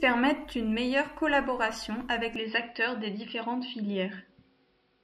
permettent une meilleure collaboration avec les acteurs des différentes filières.